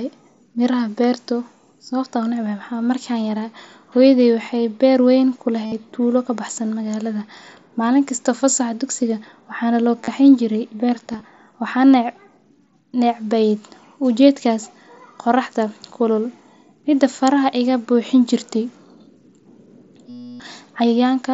miraha beerta sababatoo unecbahay waxaa waaye markaan yaraa hooyedey wexeey beer weyn kuleheed tulada meel kabaxsan magaalada. Maalin kasta fasaxa dugsiga waxaa nola kexeyn jire beerta, waxaan necbaay ujeedkaas qoraxda kulul, ciida farha iga buuxin jirte cayayaanka